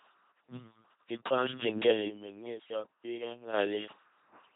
Itoorchi key imeng'isye ak piik eng' kalyet